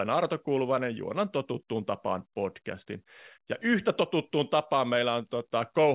olen Arto Kuuluvainen, juonan totuttuun tapaan podcastin. Ja yhtä totuttuun tapaan meillä on tota,